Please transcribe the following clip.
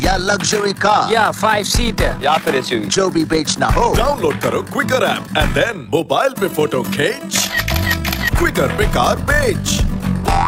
या luxury car या five seater या फिर जो भी बेचना हो डाउनलोड करो Quikr app and then mobile पे फोटो खींच क्विकर पे कार बेच